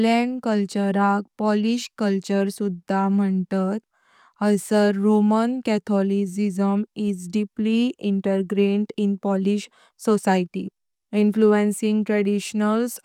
पोलैंड संस्कृति पोलिश संस्कृति सुधा मंतात। हैसार is deeply ingrained in Polish समाज, इन्फ्लुन्सिंग ट्रेडिशन्स